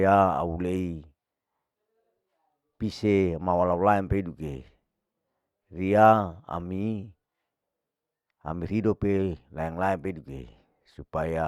spaya au ley, pise malalau laeng peduke, riya ami, ami hidope laeng laeng peduke, supaya